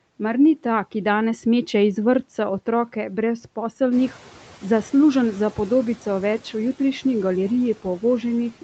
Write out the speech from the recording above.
Mar ni ta, ki danes meče iz vrtca otroke brezposelnih, zaslužen za podobico več v jutrišnji galeriji povoženih